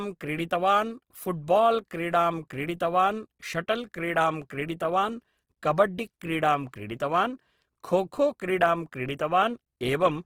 क्रीडितवान् फ़ुट्बोल् क्रीडां क्रीडितवान् शटल् क्रीडां क्रीडितवान् कब्बड्डि क्रीडां क्रीडितवान् खो खो क्रीडां क्रीडितवान् एवं